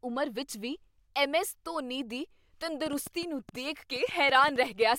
ਉਮਰ ਵਿੱਚ ਵੀ ਐੱਮ ਐੱਸ ਧੋਨੀ ਦੀ ਤੰਦਰੁਸਤੀ ਨੂੰ ਦੇਖ ਕੇ ਹੈਰਾਨ ਰਹਿ ਗਿਆ